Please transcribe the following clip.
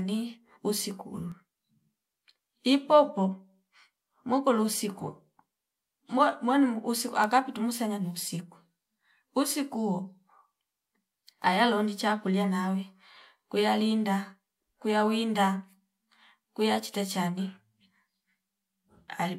chani usiku, ipopo muko lusikwe mw0 mwanum usiku aka kutumusa nyani usiku. Usiku aya londi ichakulia nawe kuyalinda kuya winda kuya chita cahni ari